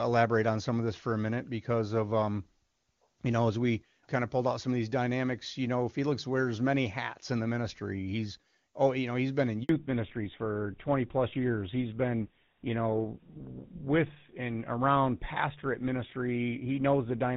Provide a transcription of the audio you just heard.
elaborate on some of this for a minute because of, um, you know, as we kind of pulled out some of these dynamics, you know, Felix wears many hats in the ministry. He's, oh, you know, he's been in youth ministries for 20 plus years. He's been, you know, with and around pastorate ministry. He knows the